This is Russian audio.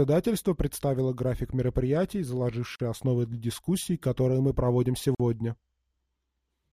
председательство представило график мероприятий, заложивший основы для дискуссий, которые мы проводим сегодня.